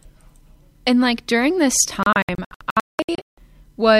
And like during this time, I